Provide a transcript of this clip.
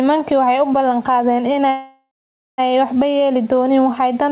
nimankii waxa ay u balan qaadeen in aanay waxba yeeli doonin, waxa